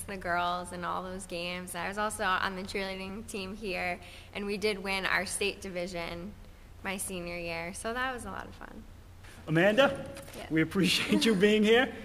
the girls and all those games. I was also on the cheerleading team here, and we did win our state division my senior year, so that was a lot of fun. Amanda, yes. we appreciate you being here,